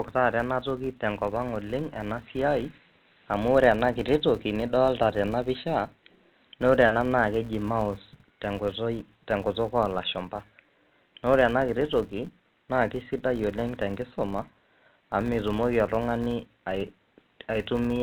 taata ena te nkop ang oleng ena siai, amu ore ena kiti toki niodoolta tena pisha. naa ore ena naa keji mouse te nkoitoi te nkituk oo lashumpa, naa ore ena kiti toki, naa kisidai oleng te nkisuma amu mitumoki oltungani, aitumia